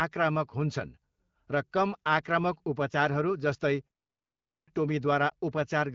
आक्रामक हुन्छन् र कम आक्रामक उपचारहरू जस्तै लम्पेक्टोमीद्वारा उपचार